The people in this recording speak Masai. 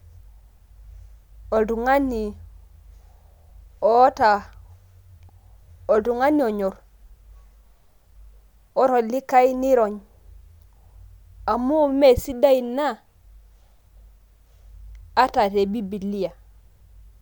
oltung'ani oota oltung'ani onyor, ore olikae nirony. Amu mesidai ina, ata te bibilia.